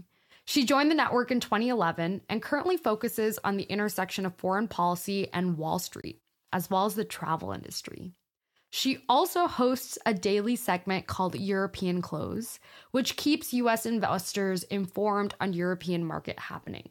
She joined the network in 2011 and currently focuses on the intersection of foreign policy and Wall Street, as well as the travel industry. She also hosts a daily segment called European Close, which keeps US investors informed on European market happenings.